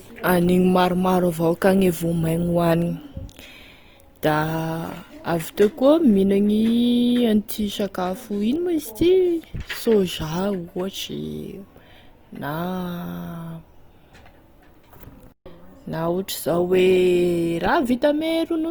Aniny maromaro avao ka e vomaigny hoanigny, da avy teo koa, mihinany an'ity sakafo ino ma izy ty sôza ohatry na na ohatry zao e raha vita ame ronono